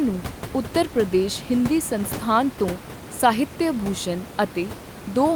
ਨੂੰ ਉੱਤਰ ਪ੍ਰਦੇਸ਼ ਹਿੰਦੀ ਸੰਸਥਾਨ ਤੋਂ ਸਾਹਿਤ੍ਯ ਭੂਸ਼ਣ ਅਤੇ ਦੋ